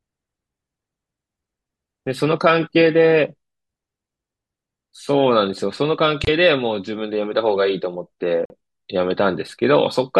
で、その関係で、そうなんですよ。その関係でもう自分で辞めた方がいいと思って辞めたんですけど、そっか